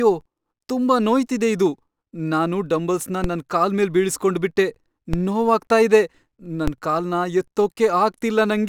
ತುಂಬಾ ನೋಯ್ತಿದೆ ಇದು. ನಾನು ಡಂಬಲ್ಸ್ನ ನನ್ ಕಾಲ್ಮೇಲ್ ಬೀಳಿಸ್ಕೊಂಡ್ಬಿಟ್ಟೆ.. ನೋವಾಗ್ತಾ ಇದೆ. ನನ್ ಕಾಲ್ನ ಎತ್ತೋಕೇ ಆಗ್ತಿಲ್ಲ ನಂಗೆ.